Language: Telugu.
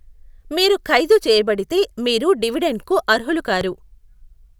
మీరు ఖైదు చేయబడితే, మీరు డివిడెండ్కు అర్హులు కారు.